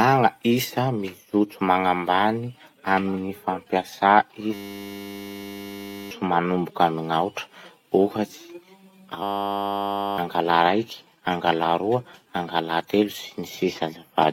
isa mijotso magnambany amy gny fampiasà manomobky amy gn'aotra. Ohatsy: angala raiky, angala roa, angala telo, sy ny sisa azafady.